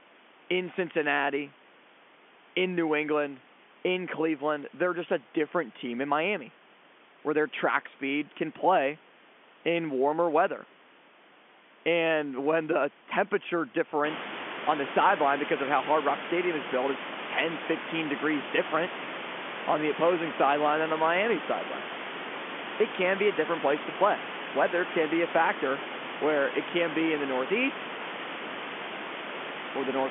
in Cincinnati, in New England in Cleveland. They're just a different team in Miami where their track speed can play in warmer weather. And when the temperature difference on the sideline because of how Hard Rock Stadium is built is 10, 15 degrees different on the opposing sideline than the Miami sideline, it can be a different place to play. Weather can be a factor where it can be in the Northeast or the